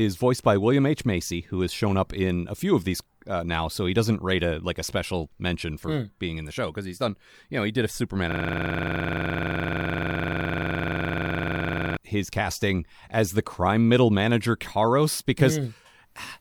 is voiced by William H Macy, who has shown up in a few of these uh, now, so he doesn't rate a like a special mention for mm. being in the show because he's done. You know, he did a Superman his casting as the crime middle manager Karos because mm.